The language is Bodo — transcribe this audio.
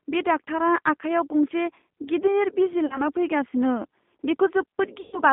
बे डाक्टारा आखाइयाव गंसे गिदिर बिजि लाना फैगासिनो। बेखौ जोबोद